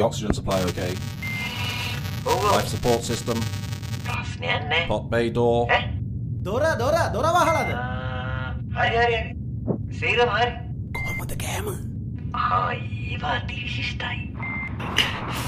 oxygen supply okay? Life support system. Pod bay door. Eh? Dora, Dora, Dora Vahalada. Uh, hari, hari. Seeram, hari. Como the game? Ah, Eva, this is time.